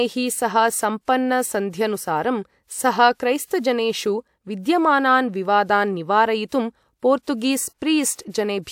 सह सम्पन्नसन्ध्यनुसारं, सः क्रैस्तजनेषु विद्यमानान् विवादान् निवारयितुम् पोर्तुगीस् प्रीस्ट् जनेभ्यः